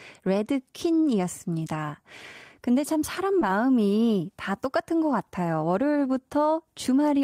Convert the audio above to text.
레드퀸이었습니다. 근데 참 사람 마음이 다 똑같은 것 같아요. 월요일부터 주말이